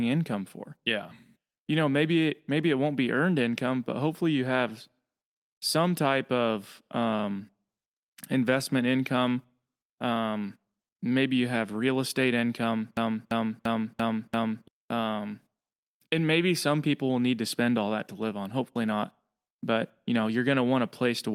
income for? Yeah, you know, maybe it, maybe it won't be earned income, but hopefully you have some type of um, investment income. Um, maybe you have real estate income. Um, and maybe some people will need to spend all that to live on. Hopefully not. But, you know, you're going to want a place to